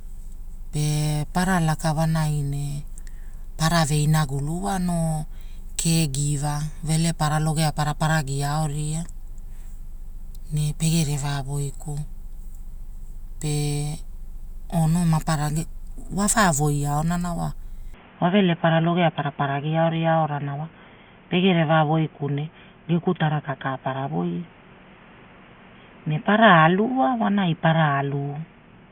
Pe paralaka wonai ne parave. inagulu noo kea givaa. Wa velepara logea para gia ao aorana wa, pegere vauooiku pe onomarage wavevoiau onanawa wavele para loge para para gaeu reau ranawa pegere waevoi kune ekutarakaka para woia. Ne para alu wa, wanai para alu,